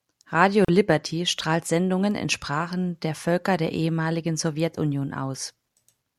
Radio Liberty strahlt Sendungen in Sprachen der Völker der ehemaligen Sowjetunion aus.